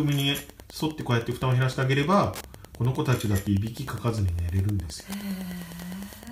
組みに沿ってこうやって負担を減らしてあげればこの子たちだっていびきかかずに寝れるんですよ